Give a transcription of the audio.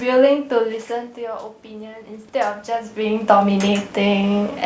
willing to listen to your opinion instead of just being dominating